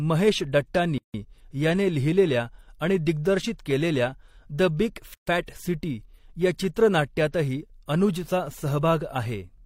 महेश डट्टानी याने लिहिलेल्या आणि दिग्दर्शित केलेल्या 'द बिग फॅट सिटी' या चित्र नाट्यातही अनुजचा सहबाग आहे.